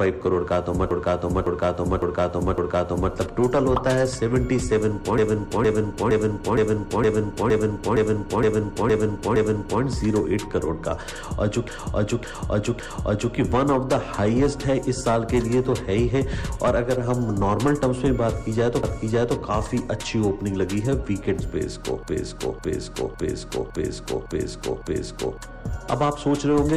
करोड़ का तो मतलब टोटल होता है 77.08 करोड़ का और जो कि वन ऑफ द हाईएस्ट है इस साल के लिए तो है ही है और अगर हम नॉर्मल टर्म्स में बात की जाए तो काफ़ी अच्छी ओपनिंग लगी है वीकेंड पे इसको अब आप सोच रहे होंगे